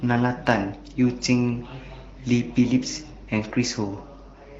Nalla Tan EU Cheng Li Phyllis and Chris Ho